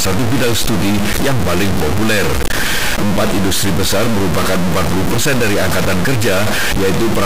satu bidang studi yang paling populer empat industri besar merupakan 40 persen dari angkatan kerja, yaitu